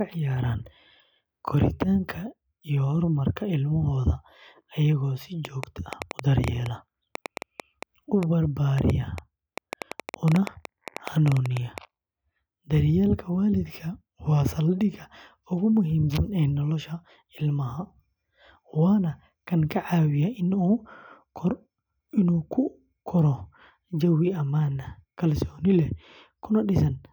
ciyaaraan koritaanka iyo horumarka ilmahooda iyagoo si joogto ah u daryeela, u barbara, una hanuuniya. Daryeelka waalidku waa saldhigga ugu muhiimsan ee nolosha ilmaha, waana kan ka caawiya in uu ku koro jawi ammaan ah, kalsooni leh, kuna dhisana